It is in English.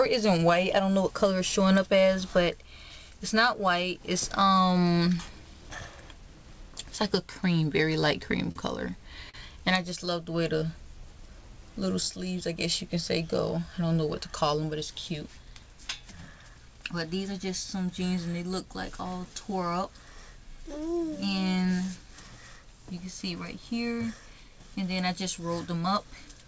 isn't white. I don't know what color it's showing up as, but it's not white. It's, um, it's like a cream, very light cream color. And I just love the way the little sleeves, I guess you can say, go. I don't know what to call them, but it's cute. But these are just some jeans, and they look like all tore up. And you can see right here and then I just rolled them up